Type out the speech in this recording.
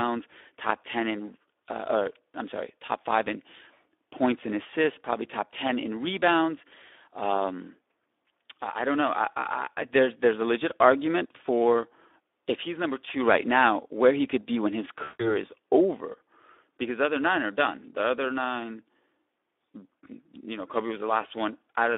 top 10 in, uh, or I'm sorry, top five in points and assists, probably top 10 in rebounds. Um, I don't know. I, I, I, there's there's a legit argument for if he's number two right now, where he could be when his career is over, because the other nine are done. The other nine, you know, Kobe was the last one out of